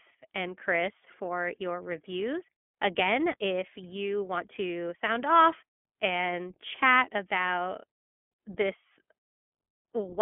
and Chris for your reviews. Again, if you want to sound off and chat about this